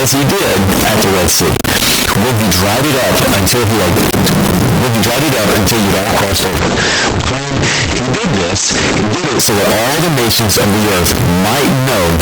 as he did at the Red Sea. When he dried it up until he had, when he dried it up until you'd all crossed over. When he did this, he did it so that all the nations of the earth might know